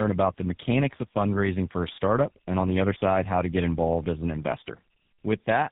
about the mechanics of fundraising for a startup and on the other side, how to get involved as an investor. With that,